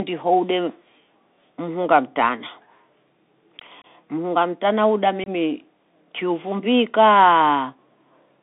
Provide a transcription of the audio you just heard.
Nyendihode munga mtana. Munga mtana huda mimi. Kiyofumbika